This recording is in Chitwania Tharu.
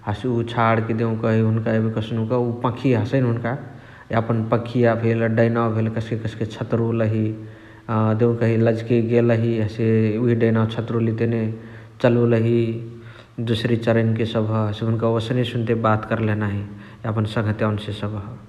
। हसे उ छणके देउनकही हुन्क एबे कस्नुक उ पङ्खिया हसइ न हुन्का यापन पङ्खिया भेल यापन डैनावा भेल कस्के कस्के छतरोलही । देउनकही लजिके गेलही हसे उहे डैनावा छतरोली तेने चलोलही दोसरी चरैयान्के सबह । हुन्क ओसने सुन्ते बात कर्लही नाही यापन सङ्हतियावन्से सबह ।